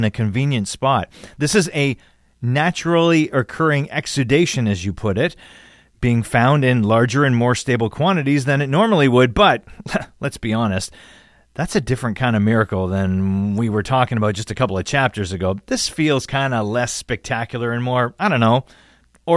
a convenient spot. This is a naturally occurring exudation, as you put it, being found in larger and more stable quantities than it normally would. But let's be honest, that's a different kind of miracle than we were talking about just a couple of chapters ago. This feels kind of less spectacular and more, I don't know,